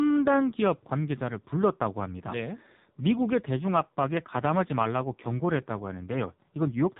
첨단 기업 관계자를 불렀다고 합니다. 네. 미국의 대중 압박에 가담하지 말라고 경고를 했다고 하는데요. 이건 뉴욕